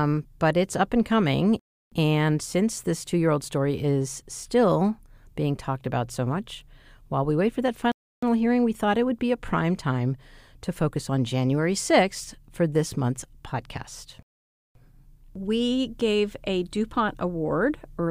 but it's up and coming. And since this two year old story is still being talked about so much, while we wait for that final hearing, we thought it would be a prime time to focus on January 6th for this month's podcast we gave a DuPont Award